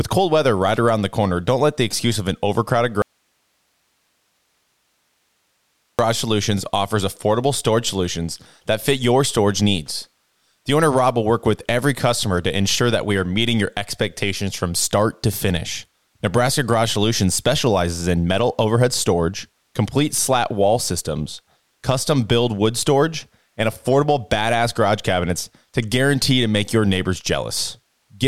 With cold weather right around the corner, don't let the excuse of an overcrowded Garage Solutions offers affordable storage solutions that fit your storage needs. The owner, Rob, will work with every customer to ensure that we are meeting your expectations from start to finish. Nebraska Garage Solutions specializes in metal overhead storage, complete slat wall systems, custom build wood storage, and affordable badass garage cabinets to guarantee to make your neighbors jealous.